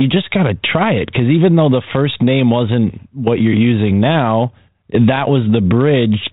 you just got to try it because even though the first name wasn't what you're using now, that was the bridge